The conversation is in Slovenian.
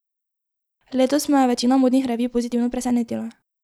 Letos me je večina modnih revij pozitivno presenetila.